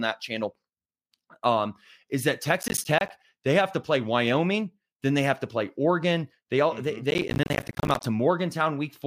that channel. Um, is that Texas Tech? They have to play Wyoming, then they have to play Oregon. They all mm-hmm. they, they and then they have to come out to Morgantown week